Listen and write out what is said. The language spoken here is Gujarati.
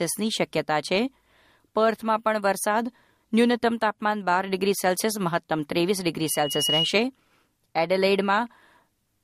સેલ્સિયસની શક્યતા છે પર્થમાં પણ વરસાદ ન્યૂનતમ તાપમાન બાર ડિગ્રી સેલ્સિયસ મહત્તમ ત્રેવીસ ડિગ્રી સેલ્સિયસ રહેશે એડેલેઇડમાં